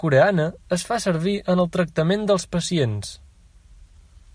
coreana es fa servir en el tractament dels pacients.